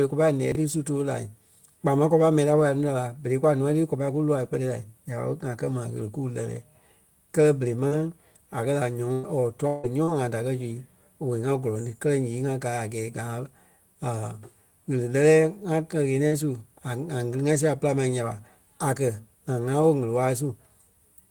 berei kwa pai nɛ̀ɛ ti su too la kpaa máŋ kwa pai mɛni da môi a nuu ta laa. Berei kwa nûa ti kwa pai kú loai kpɛtɛ la nya ɓé ŋa kɛ́ mai ɣele kuu lɛlɛɛ. Kɛ́lɛ berei mȧŋ a kɛ la a nyɔmɔɔ or tûa-pere nyɔ́mɔɔ ŋai da kɛ zu owei ŋai gɔ́lɔŋ ti, kɛlɛ nyii ŋa gaa a gɛɛ gáa ɣele lɛ́lɛ ŋa kɛ-ɣeniɛi su ŋa- ŋa- ŋili-ŋa sia e pîlaŋ ma nya ɓa a kɛ̀ ŋa ŋaa ɓɔ ɣele waa su